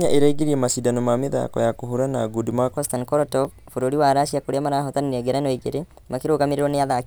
ĩraingĩrire mashidano ma mĩthako ya kũhũrana ngundi ma konstain korotkov bũrũri wa russia kũrĩa marahotanire ngerenwa igĩrĩ cia ....makĩrũgamĩrĩrwo na athaki